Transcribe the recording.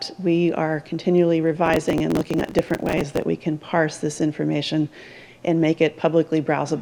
we are continually revising and looking at different ways that we can parse this information and make it publicly browsable